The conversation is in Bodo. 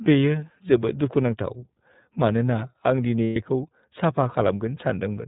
बेयो जोबोद दुखु नांथाव, मानोना आं दिनै बेखौ साफा खालामगोन सानदोंमोन।